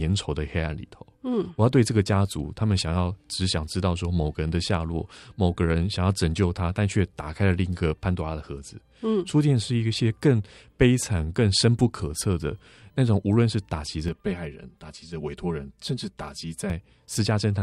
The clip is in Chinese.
粘稠的黑暗里头。嗯，我要对这个家族，他们想要只想知道说某个人的下落，某个人想要拯救他，但却打开了另一个潘多拉的盒子。嗯，初见是一些更悲惨、更深不可测的。那种无论是打击着被害人、打击着委托人，甚至打击在私家侦探